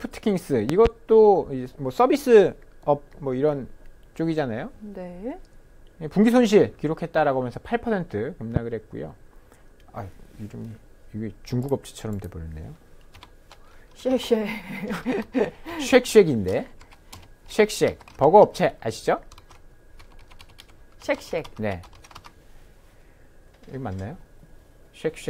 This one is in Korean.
킹스 이것도 뭐 서비스 업 뭐 이런 쪽이잖아요. 네. 예, 분기 손실 기록했다라고 하면서 8% 급락을 했고요. 아, 이름 이게 중국 업체처럼 돼 버렸네요. 쉑쉑. 쉑쉑인데. 쉑쉑 버거 업체 아시죠? 쉑쉑. 네. 이기 맞나요? 쉑쉑